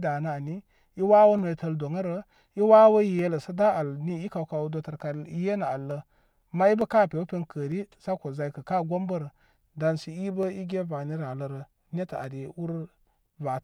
da nə ani i wawə noytəl doŋ arə i wawə yeləsə da al ni i kaw kaw iye nə allə may be ka pew pen kəri sakko zau kə ka gom bərə daŋsə ibə i ge vani sə ralərə nettə ari ur vatə